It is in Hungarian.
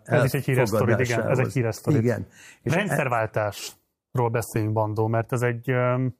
Ez is egy híres igen, ez egy híres Igen. És e- Rendszerváltásról beszéljünk, Bandó, mert ez egy,